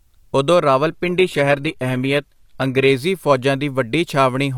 ਓਦੋਂ ਰਾਵਲਪਿੰਡੀ ਸ਼ਹਿਰ ਦੀ ਅਹਿਮੀਅਤ ਅੰਗਰੇਜ਼ੀ ਫੌਜਾਂ ਦੀ ਵੱਡੀ ਛਾਵਣੀ